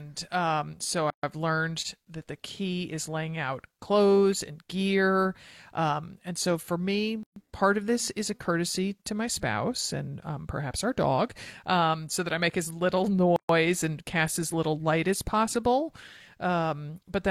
um, so I've learned that the key is laying out clothes and gear, um, and so for me, part of this is a courtesy to my spouse and um, perhaps our dog, um, so that I make as little noise and cast as little light as possible. Um, but then